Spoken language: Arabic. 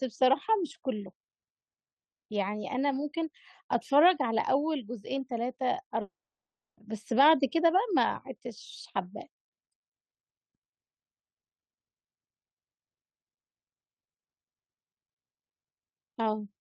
بصراحة مش كله يعني انا ممكن اتفرج على اول جزئين ثلاثة بس بعد كده بقى ما عدتش حباه اه